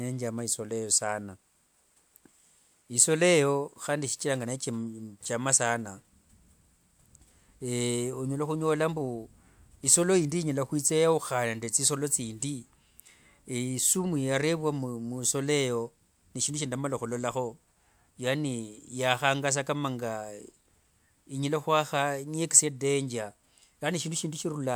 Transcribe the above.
nenjama isolo eyo saana, isolo eyo handi shichiranga netsichama saana onyala hunyola mbu, isolo yiindi inyala hwitsa yauhaane nde tsisolo tsindi, ne isumu yareevwa muisolo eyo neshindu shiandamala hulolaho, yaani yaahanga sa kama nga inyala huaha niyeekesia danger, yaani shindu shindi shirula